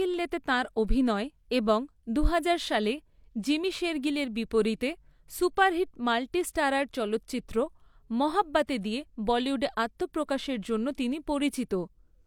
মাড়াভিল্লেতে তাঁর অভিনয় এবং দুহাজার সালে জিমি শেরগিলের বিপরীতে সুপারহিট মাল্টি স্টারার চলচ্চিত্র, 'মোহাব্বতে' দিয়ে বলিউডে আত্মপ্রকাশের জন্য তিনি পরিচিত।